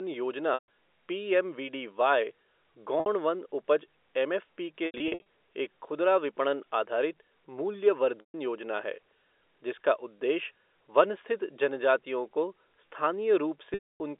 योजना पीएमवीडीवाई गौण वन उपज एमएफ़पी के लिए एक खुदरा विपणन आधारित मूल्य वर्द्धन योजना है, जिसका उद्वेश्य वन स्थित जनजातियों को स्थानीय रूप उनकी